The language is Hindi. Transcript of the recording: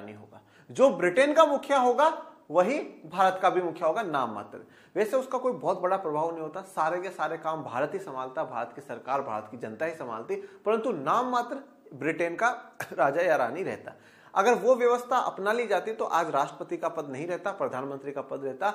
रानी होगा जो ब्रिटेन का मुखिया होगा वही भारत का भी मुखिया होगा नाम मात्र वैसे उसका कोई बहुत बड़ा प्रभाव नहीं होता सारे के सारे काम भारत ही संभालता भारत की सरकार भारत की जनता ही संभालती परंतु नाम मात्र ब्रिटेन का राजा या रानी रहता अगर वो व्यवस्था अपना ली जाती तो आज राष्ट्रपति का पद नहीं रहता प्रधानमंत्री का पद रहता